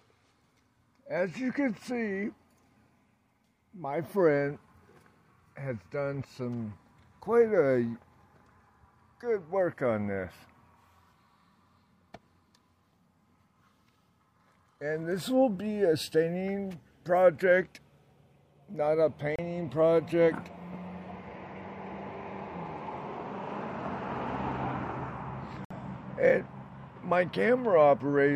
As you can see, my friend has done some quite a good work on this. And this will be a staining project, not a painting project. And my camera